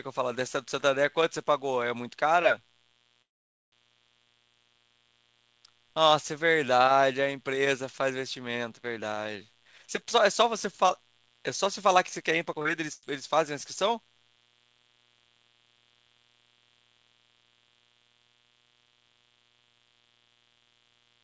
que eu falo? Dessa do Santander, quanto você pagou? É muito cara? Nossa, é verdade, a empresa faz investimento, verdade. Você, só, é só você falar, é só você falar que você quer ir pra corrida, eles, eles fazem a inscrição?